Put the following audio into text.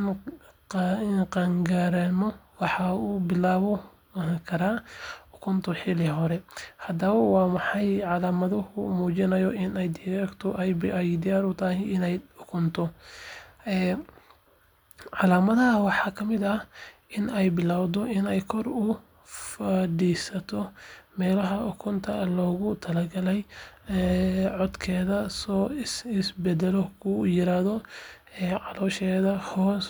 u gaarayaa qaan-gaarnimo waxaana uu bilaabi karaa ukunta xilli hore. Haddaba, waa maxay calaamadaha muujinaya in digaagadu ay diyaar u tahay inay ukunto? Calaamadahaas waxaa ka mid ah: in ay bilaabato inay kor u fadhiisato meelaha ukunta loogu talagalay, codkeeda oo isbedel ku yimaado, caloosheeda hoose